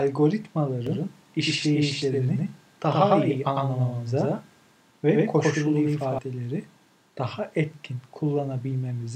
algoritmaların işleyişlerini daha iyi anlamamıza ve koşullu ifadeleri daha etkin kullanabilmemize